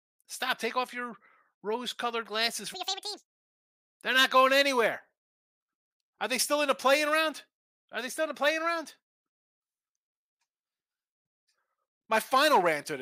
Stop. Take off your rose-colored glasses for your favorite team. They're not going anywhere. Are they still in the play-in round? Are they still in the play-in round? My final rant of